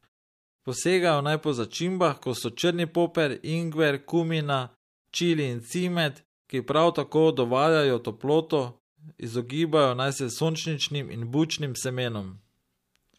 Posegajo naj po začimbah, kot so črni poper, ingver, kumina, čili in cimet, ki prav tako dovajajo toploto, izogibajo naj se sončničnim in bučnim semenom.